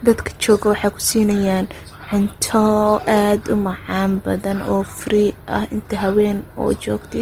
dadki jogo waxay kusinayan cunto aad umacan badhan oo free ah inti hawen aad jogtit,